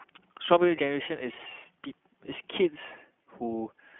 strawberry generations is people is be kids who